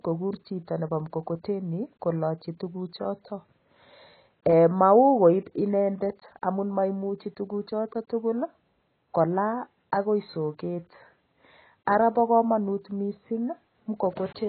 kokur chito nebo mkokoteni kolochi tuguchoto mau koib inendet amun maimuchi tuguchoto tugul kola akoi soket ara bo komonut mising' mkokoteni